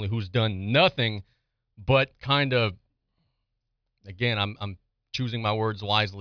who's done nothing but kind of, again, I'm, I'm choosing my words wisely